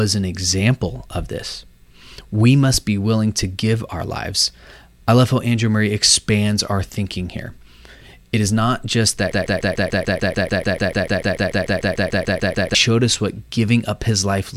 an example of this. We must be willing to give our lives, I love how Andrew Murray expands our thinking here. It is not just that showed us what giving up his life